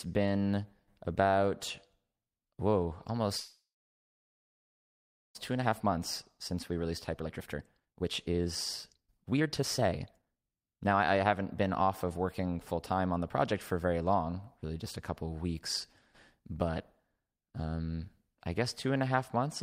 been about whoa, almost two and a half months since we released Hyperlight Drifter, which is weird to say. Now, I, I haven't been off of working full time on the project for very long, really just a couple weeks, but um, I guess two and a half months